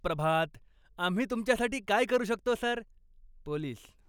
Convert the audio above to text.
सुप्रभात. आम्ही तुमच्यासाठी काय करू शकतो, सर? पोलीस